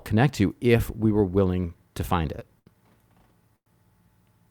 connect to if we were willing to find it.